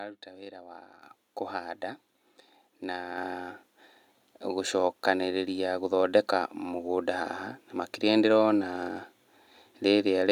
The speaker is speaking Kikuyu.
mararuta wĩra wa kũhanda na gũcokanĩrĩria gũthondeka mũgũnda haha. Makĩria nĩ ndĩrona rĩrĩa